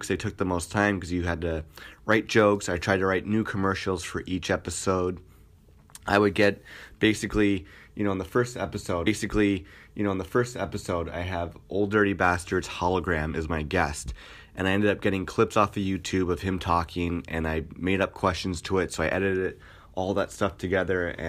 because they took the most time because you had to write jokes. I tried to write new commercials for each episode. I would get basically, you know, in the first episode, I have Old Dirty Bastard's hologram is my guest. And I ended up getting clips off of YouTube of him talking, and I made up questions to it. So I edited all that stuff together,